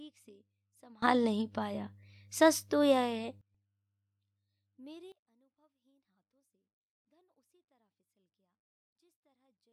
ठीक से संभाल नहीं पाया सच तो यह है मेरे अनुभवहीन हाथों से धन उसी तरह फिसल गया जिस तरह